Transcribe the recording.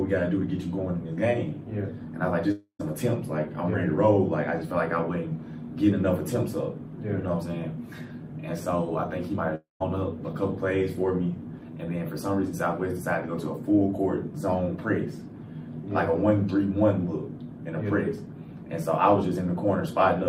we gotta do to get you going in this game?" Yeah. And I was like, "Just some attempts. Like I'm yeah. ready to roll. Like I just felt like I wasn't getting enough attempts up. Yeah. You know what I'm saying?" And so I think he might have drawn up a couple plays for me and then for some reason, Southwest decided to go to a full court zone press, yeah. like a one-three-one look in a yeah. press. And so I was just in the corner spotting up,